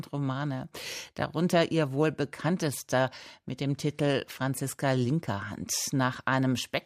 und Romane, darunter ihr wohl bekanntester mit dem Titel Franziska Linkerhand. Nach einem